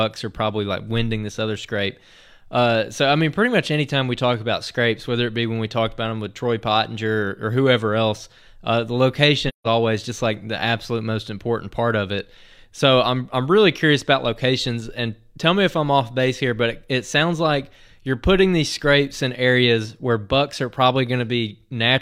bucks are probably like winding this other scrape. Uh, so I mean, pretty much anytime we talk about scrapes, whether it be when we talked about them with Troy Pottinger or, or whoever else, uh, the location always just like the absolute most important part of it. So I'm I'm really curious about locations, and tell me if I'm off base here, but it, it sounds like you're putting these scrapes in areas where bucks are probably going to be naturally